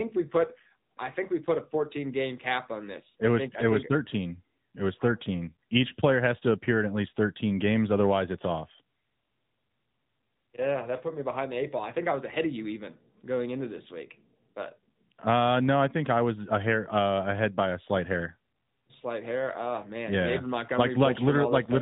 think we put I think we put a 14 game cap on this. It I was think, it was 13. It was 13. Each player has to appear in at least 13 games, otherwise it's off. Yeah, that put me behind the eight ball. I think I was ahead of you even going into this week, but uh, no, I think I was a hair uh, ahead by a slight hair. Slight hair. Oh man, yeah. David Montgomery. Like like literally like